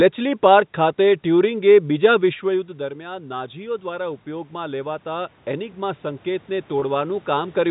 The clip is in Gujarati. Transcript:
બ્લેચલી પાર્ક ખાતે, ટ્યુરિંગે બીજા વિશ્વયુદ્ધ દરમિયાન નાઝીઓ દ્વારા ઉપયોગમાં લેવાતા એનિગ્મા સંકેતને તોડવાનું કામ